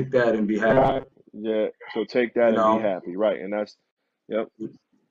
that and be happy. Right. Yeah. So take that you and know? be happy. Right. And that's yep. You